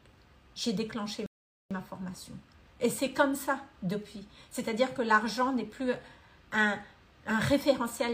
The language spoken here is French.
J'ai déclenché ma formation. Et c'est comme ça depuis. C'est-à-dire que l'argent n'est plus un, un référentiel